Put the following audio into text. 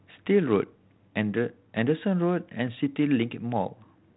Still Road Anderson Road and CityLink Mall